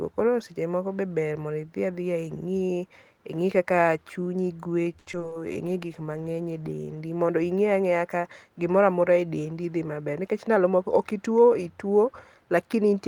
Koro seche moko be ber mondo idhi adhia ing'ii, ing'i kaka chunyi gwecho, ing'i gik mang'eny e dendi mondo ing'eya ang'eya ka go moramora e dendi dhi maber nikech ndalo moko ok ituwo ituwo lakini nitie